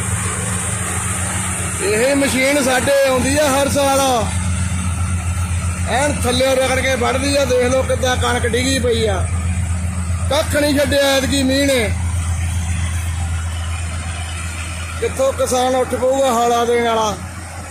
ਇਹ ਮਸ਼ੀਨ ਸਾਡੇ ਆਉਂਦੀ ਆ ਹਰ ਸਾਲ ਐਨ ਥੱਲੇ ਰਗੜ ਕੇ ਵੱਢਦੀ ਆ ਦੇਖ ਲਓ ਕਿੱਦਾਂ ਕਣਕ ਡਿੱਗੀ ਪਈ ਆ ਕੱਖ ਨਹੀਂ ਛੱਡਿਆ ਐਤਕੀ ਮੀਂਹ ਨੇ ਕਿੱਥੋਂ ਕਿਸਾਨ ਉੱਠ ਪਊਗਾ ਹਾਲਾ ਦੇਣ ਵਾਲਾ